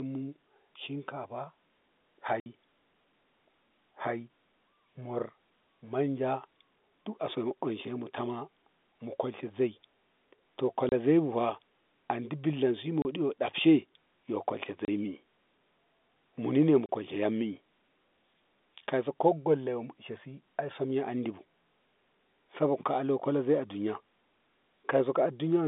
mu shinkafa hai hai mor manja duk a so dorshi tama mu kolshe zei to kole zoi bu ba andi billan su moɗi ɗabshe yo kolshe zoi mi muni ne mu kolshe yam i kaiso ko gwalla yom sesi ai somma andi bu sabogka alo zei a duniya kaiso ai duniya